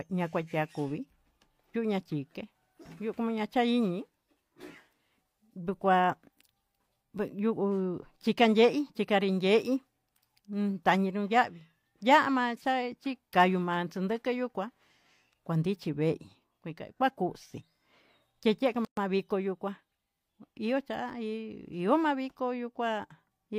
ya'á, yakuvii yuña'a chiké yii kuña'a chañiñi ndukua yu'u chikanyeí chikanrí ye'í uun tanri ñuu yavii yama'a xaí chikayu ma'a xuu kandeke yuu kuá kuandichpi veí kua kuxii cheña'a kayanvikó yuu kuá iho cha'a hi iho ma'a viko yuu kuá